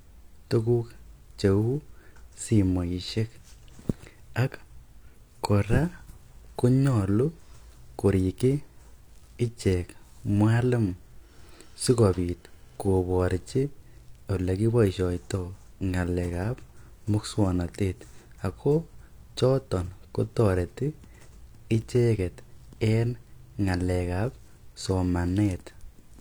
tuguk cheu simoishek ak kora konyolu korikyi ichek mwalimu sikobit koborji ole kiboisioito ngalekab muswokanatet ago chot kotoreti icheget en ngalekab somanet.